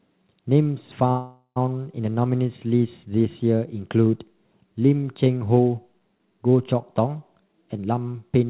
names found in the nominees' list this year include Lim Cheng Hoe Goh Chok Tong and Lam